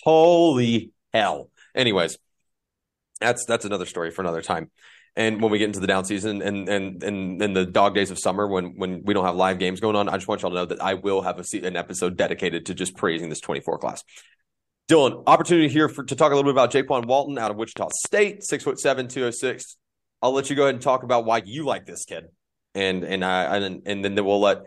Holy hell. Anyways, that's that's another story for another time. And when we get into the down season and and and and the dog days of summer, when when we don't have live games going on, I just want y'all to know that I will have a an episode dedicated to just praising this 24 class. Dylan, opportunity here for, to talk a little bit about Jaquan Walton out of Wichita State, six foot seven, 206. I'll let you go ahead and talk about why you like this kid. And and I and, and then we'll let